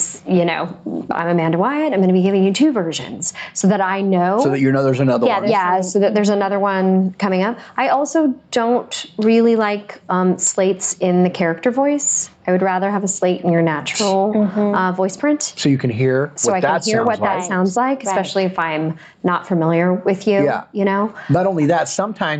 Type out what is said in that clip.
you know, I'm Amanda Wyatt. I'm going to be giving you two versions so that I know. So that you know there's another yeah, one. Yeah, so that there's another one coming up. I also don't really like um, slates in the character voice. I would rather have a slate in your natural mm -hmm. uh, voice print. So you can hear so I can hear what like. that sounds like, right. especially if I'm not familiar with you. Yeah. You know. Not only that, sometimes